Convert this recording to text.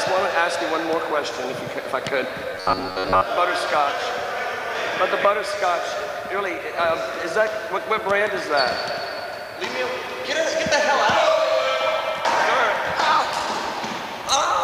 just want to ask you one more question, if, you, if I could, um, about the butterscotch. But the butterscotch, really, um, is that what, what brand is that? Leave me. Get, us, get the hell out.